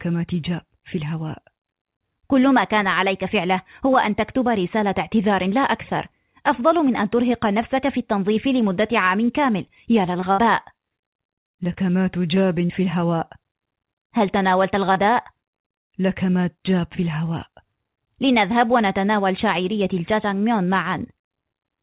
لكمات جاب في الهواء كل ما كان عليك فعله هو أن تكتب رسالة اعتذار لا أكثر أفضل من أن ترهق نفسك في التنظيف لمدة عام كامل يا للغباء لكمات جاب في الهواء هل تناولت الغداء؟ لكمات جاب في الهواء لنذهب ونتناول شعيرية الجاجانغ ميون معا